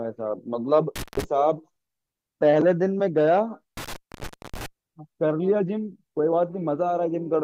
मेरे साथ मतलब साहब पहले दिन मैं गया कर लिया जिम कोई बात नहीं मजा आ रहा है जिम करते